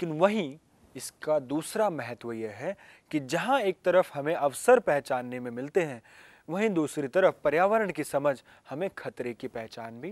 वहीं इसका दूसरा महत्व यह है कि जहाँ एक तरफ हमें अवसर पहचानने में मिलते हैं वहीं दूसरी तरफ पर्यावरण की समझ हमें खतरे की पहचान भी